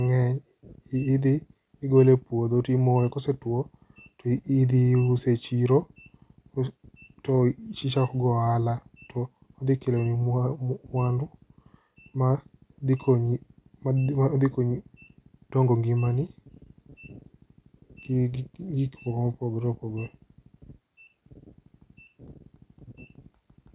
mang'eny indhi igole puodho timoye kosetwo to idhi use e chiro to tichako go ohala to odhi kelo ni mwa mwandu ma dhi konyi odhi konyi dongo ngima ni gi gik mopogre opogore.